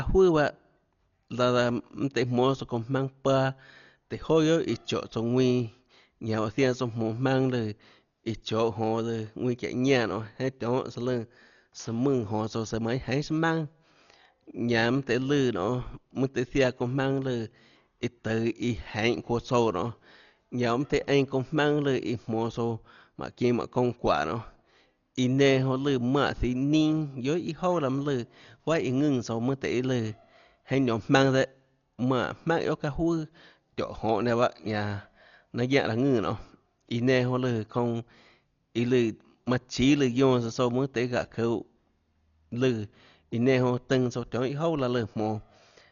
juøà bahâ laã daã iã jmónâ tsouã çounã jmaønâ paâ tùhå joà guiohà iã chóhå tsouã ðuinã ñanã oå zainã tsouã jmonå maønâ lùã iã chohå jonå tsøã ðuinã çiáhå ñánã nionê tionhâ søã lùnã søã mùnã jonå tsouã øã manã iâ jeinhà sùà jmaønà ñanã mønâ tøhê lùã nonê mønâ tøhê zaiã çounã jmaønâ lùã iã tøå iã jeinhå çuoã tsouã nonê ñan mønâ tøhê einã çounã jmaønâ lùã iã jmonå tsouã mánhå çinå mánhå çounã çuáhå nonê iã nenã jonã lùã manè zihå ninâ guiohà iâ jouà laã mønâ lùã juahà iã ðùnã tsouã mønâ tøhê lùã jeinhâ nionå jmaønâ dehâ manè jmaùnhà guiohà çaâ juøà tióhå jonhå nenã bahâ ñanã nanâ guiánhã raã ðùnã nonê iã nenã jonã lùã çounã iã lùã manã chíâ lùã guionã tsùã tsouã mønã tøhê çaã çuhå lùã iã nenã jonã tønã tsouã tionhâ iâ jouà laã lùã jmonå